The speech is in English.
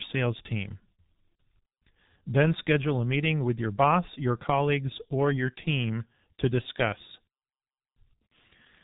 sales team. Then schedule a meeting with your boss, your colleagues, or your team to discuss.